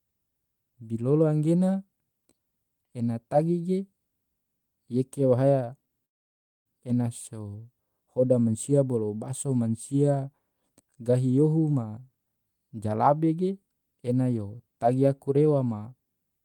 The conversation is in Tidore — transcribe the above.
bilolo angena ena tagi ge yake bahaya, ena so hoda mansia bolo baso mansia gahi yohu ma jalabe ge ena yo tagi aku rewa ma.